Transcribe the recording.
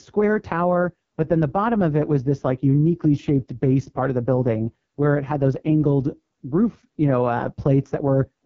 square tower, but then the bottom of it was this like uniquely shaped base part of the building where it had those angled roof, you know, uh, plates that were